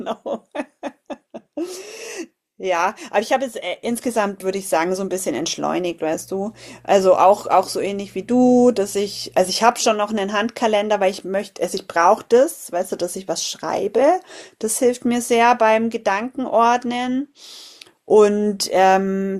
genau. Ja, aber ich habe jetzt äh, insgesamt, würde ich sagen, so ein bisschen entschleunigt, weißt du. Also auch, auch so ähnlich wie du, dass ich, also ich habe schon noch einen Handkalender, weil ich möchte, also ich brauche das, weißt du, dass ich was schreibe. Das hilft mir sehr beim Gedankenordnen. Und ähm,